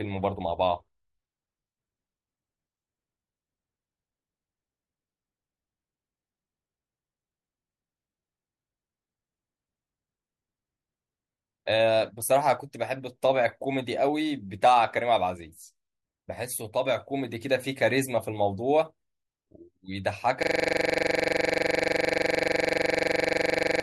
فيلم برضه مع بعض آه، بصراحة كنت بحب الطابع الكوميدي قوي بتاع كريم عبد العزيز بحسه طابع كوميدي كده فيه كاريزما في الموضوع ويضحكك